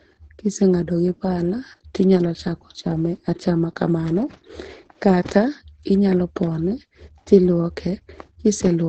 Kiseng'ade gi pala, tinyalo chako chame kamano, kata inyalo pone tilwoke. Kise